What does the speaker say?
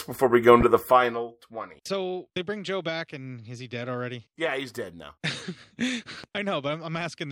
before we go into the final 20. So they bring Joe back, and is he dead already? Yeah, he's dead now. I know, but I'm, I'm asking